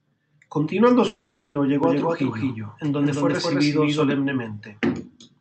Continuando su llegó a Trujillo, en donde fue recibido solemnemente.